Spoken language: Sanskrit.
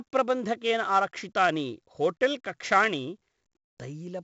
पर्यटनप्रबन्धकेन आरक्षितानि होटेल्कक्षाणि तैलपभिः